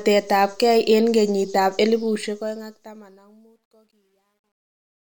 mwetet ab keei en ngenyit ab 2015 kogiyaak nee?